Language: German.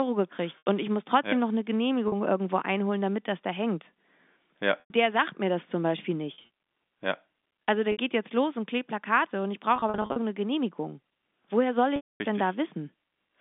Euro gekriegt und ich muss trotzdem ja. noch eine Genehmigung irgendwo einholen, damit das da hängt. Ja. Und der sagt mir das zum Beispiel nicht. Ja. Also der geht jetzt los und klebt Plakate und ich brauche aber noch irgendeine Genehmigung. Woher soll Richtig. denn da wissen?